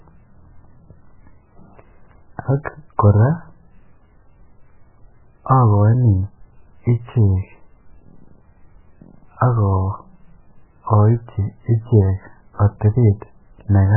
ak kora agoini ichek ak aipchi ichek atebet